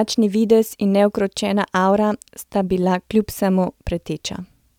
mračni videz in neukročena avra sta bila kljub vsemu preteča.